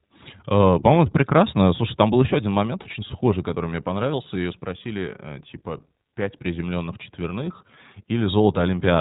Э, по-моему, это прекрасно. Слушай, там был еще один момент очень схожий, который мне понравился. Ее спросили, э, типа, пять приземленных четверных или золото Олимпиады.